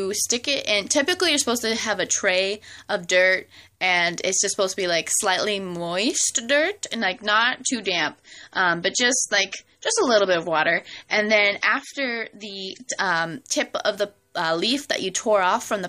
stick it in. Typically, you're supposed to have a tray of dirt and it's just supposed to be like slightly moist dirt and like not too damp, um, but just like just a little bit of water. And then after the um, tip of the uh, leaf that you tore off from the